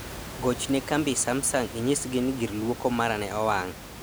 gochne kambi samsung inyisgi ni gir luoko mara ne owang'